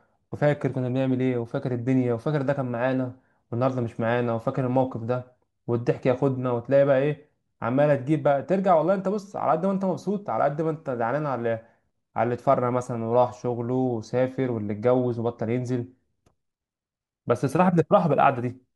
وفاكر كنا بنعمل إيه وفاكر الدنيا وفاكر ده كان معانا والنهاردة مش معانا وفاكر الموقف ده والضحك ياخدنا وتلاقي بقى إيه عمالة تجيب بقى ترجع والله أنت بص على قد ما أنت مبسوط على قد ما أنت زعلان على على اللي اتفرق مثلا وراح شغله وسافر واللي اتجوز وبطل ينزل بس الصراحة بنفرح بالقعدة دي